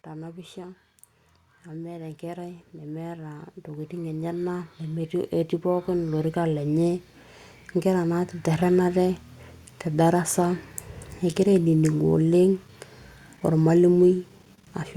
tena pisha amu meeta enkerai nemeeta intokitin enyena nemetii, etii pookin ilorikan lenye inkera naateterrenate te darasa egira ainining'u oleng ormalimui ashu